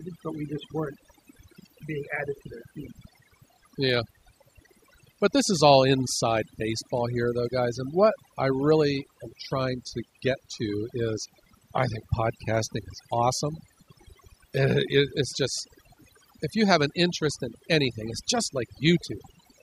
but we just weren't being added to their feed. Yeah, but this is all inside baseball here, though, guys. And what I really am trying to get to is I think podcasting is awesome. It, it, it's just, if you have an interest in anything, it's just like YouTube.